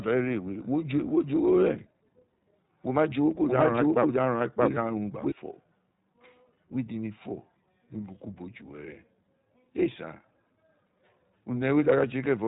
re we wo jo ogbo ren wo ma jo ogbo ku ro di arun aghaan kpa bu we ri arun gba fo we nemi fo ni ubo ku ubo ju were aa san une une we ti a ka tse kerenfo